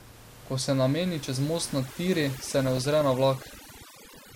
Ko se nameni čez most nad tiri, se ne ozre na vlak.